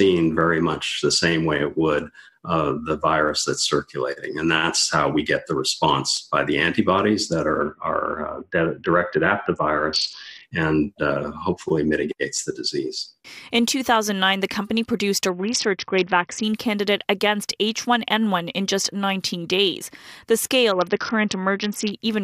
very much the same way it would uh, the virus that's circulating. And that's how we get the response by the antibodies that are, are uh, de- directed at the virus and uh, hopefully mitigates the disease. In 2009, the company produced a research grade vaccine candidate against H1N1 in just 19 days. The scale of the current emergency even